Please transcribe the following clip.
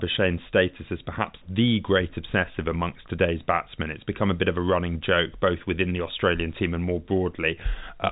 Labuschagne's status as perhaps the great obsessive amongst today's batsmen. It's become a bit of a running joke, both within the Australian team and more broadly, uh,